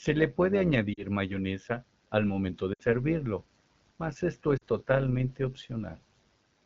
Se le puede añadir mayonesa al momento de servirlo, mas esto es totalmente opcional.